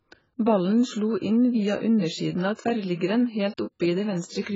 Ballen slo inn via undersiden av tverrliggeren helt oppe i det venstre